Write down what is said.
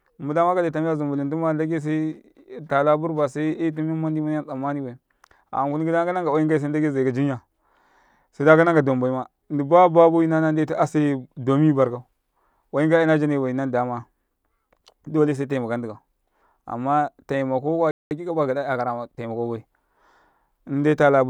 Muda ma kale tami a zumbulum tum baya ndagese tala burba se e ten men mandi mu 'yan tsammani bai an kuna yam kanaka oyamka se ndai zeka gwadala seda kanankau dombai ma nni ba darai nala ndetu ase doni barkau oyum kai nina jane bai nandama ya dole se te makan tikau. Amma taimako kuwa dik kaba wara 'yakara matai ma kobai indai tala